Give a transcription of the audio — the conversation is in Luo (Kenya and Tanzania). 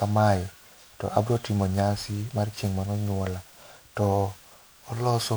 kamae to abro timo nyasi mar chieng' mano nyuola, to oloso